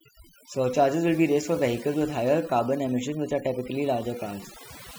surcharges will be raised for vehicles with higher carbon eMissions which are typically larger cars